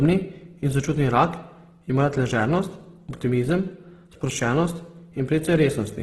in sočutni rak ima rad ležernost, optimizem, sproščenost in precej resnosti.